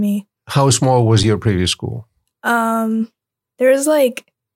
me. How small was your previous school? Um, there was like